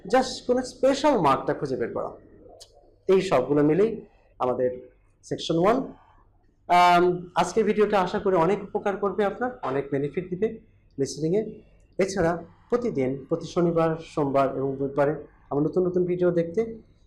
just কোনো special মার্কটা খুঁজে বের করা এই সবগুলো মিলেই আমাদের সেকশন ওয়ান আজকের ভিডিওটা আশা করি অনেক উপকার করবে আপনার অনেক বেনিফিট দিবে লিসনিংয়ে এছাড়া প্রতিদিন প্রতি শনিবার সোমবার এবং বুধবারে আমার নতুন নতুন ভিডিও দেখতে